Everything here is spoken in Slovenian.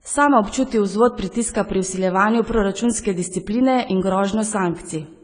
Sama občuti vzvod pritiska pri vsiljevanju proračunske discipline in grožnjo sankcij.